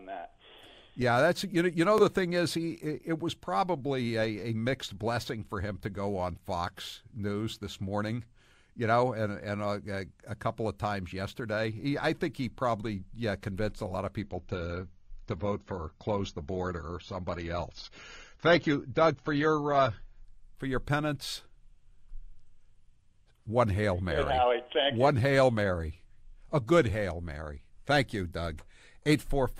that. Yeah, that's you know, you know the thing is he it was probably a, a mixed blessing for him to go on Fox News this morning, you know, and and uh, a, a couple of times yesterday. He, I think he probably yeah convinced a lot of people to to vote for close the border or somebody else. Thank you, Doug, for your uh, for your penance. One hail Mary. Howie, One you. hail Mary. A good hail Mary. Thank you, Doug. 844